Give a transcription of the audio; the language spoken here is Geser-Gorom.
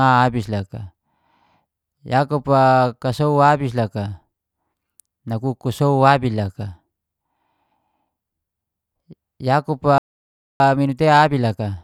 fanga abis loka. Yakup kau sow abis loka? Nakuk ku sow abis loka. Yakup minu tea abis loka?